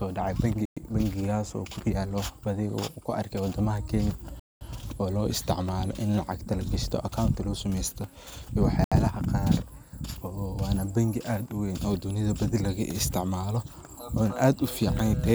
kusodactay Bank ki bankikasoo oo kuyaloh bathi oo ku argay wadamaha keenya oo isticmaloh ini lacagta lagashtoh account lobsameeytoh lacag Qaar Wana banki u weeyn oo dunitha isticmaloh oo aad u ficantahay Tayo